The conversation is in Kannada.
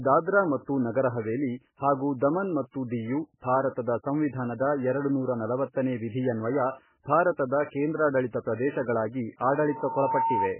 ದಾದ್ರಾ ಮತ್ತು ನಗರ ಹವೇಲಿ ಹಾಗೂ ದಮನ್ ಮತ್ತು ದಿಯು ಭಾರತದ ಸಂವಿಧಾನದ ಎರಡುನೂರಾ ನಲವತ್ತನೇ ವಿಧಿಯನ್ವಯ ಭಾರತದ ಕೇಂದ್ರಾಡಳಿತ ಪ್ರದೇಶಗಳಾಗಿ ಆಡಳಿತಕ್ಕೊಳಪಟ್ಟಿವೆ.